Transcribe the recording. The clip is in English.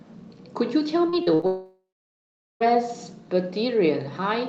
Could YOU Tell Me The Way Presbyterian High